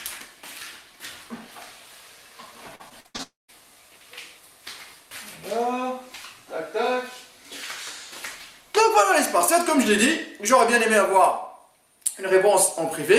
tac tac. Donc voilà les Spartiates, comme je l'ai dit, j'aurais bien aimé avoir une réponse en privé,